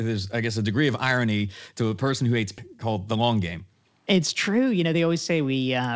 there's I guess a degree of irony to a person who hates called The Long Game. It's true. You know, they always say we uh,